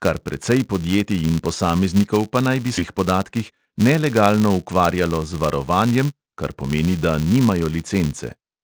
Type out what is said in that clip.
Kar precej podjetij in posameznikov pa naj bi podatkih, nelegalno ukvarjalo z varovanjem, kar pomeni, da nimajo licence.